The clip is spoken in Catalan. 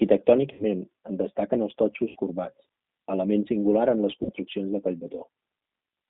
Arquitectònicament, en destaquen els totxos corbats, element singular en les construccions de Collbató.